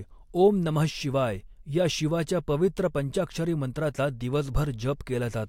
'ओम नमः शिवाय' या शिवाच्या पवित्र पंचाक्षरी मंत्राचा दिवसभर जप केला